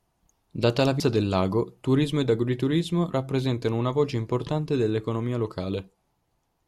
Data la vicinanza del lago, turismo ed agriturismo rappresentano una voce importante dell'economia locale.